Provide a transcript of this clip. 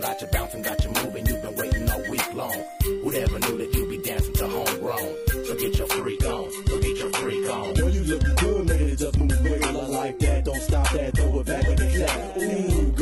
got you bouncing, got you moving, you've been waiting all week long. Who'd ever knew that you'd be dancing to homegrown? So get your freak on, so get your freak on. Girl, you looking good, making it just move, wiggle like that. Don't stop that, throw it back, make clap. Ooh,